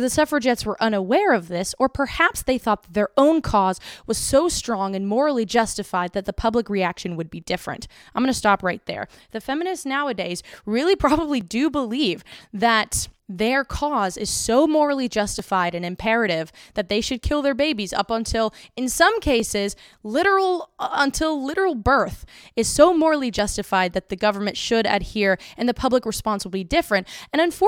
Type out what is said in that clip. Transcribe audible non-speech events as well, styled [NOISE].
the suffragettes were unaware of this, or perhaps they thought that their own cause was so strong and morally justified that the public reaction would be different. I'm going to stop right there. The feminists nowadays really [LAUGHS] probably do believe that their cause is so morally justified and imperative that they should kill their babies up until in some cases literal uh, until literal birth is so morally justified that the government should adhere and the public response will be different and